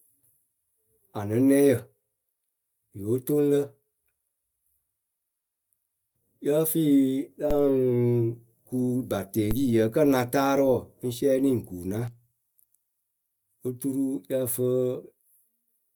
anɨnɛyǝ Yóo toŋ lǝ Yǝ́ǝ fɨɩ yǝ ŋ ku baterii kǝ́ ŋ na taarɨ wǝ ŋ siɛnɩ ŋ kuuna Oturu yǝ fɨ